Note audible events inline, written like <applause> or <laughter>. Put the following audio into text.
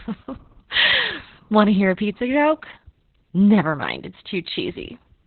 <laughs> Want to hear a pizza joke? Never mind, it's too cheesy.